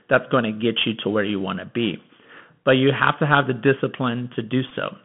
that's going to get you to where you want to be. But you have to have the discipline to do so.